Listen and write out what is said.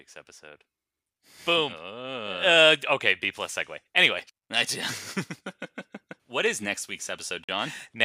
week's episode. Boom. Uh, okay, B plus segue. Anyway. What is next week's episode, John?